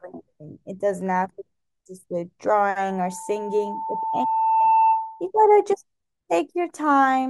everything. It does not just with drawing or singing, with anything. You gotta just take your time,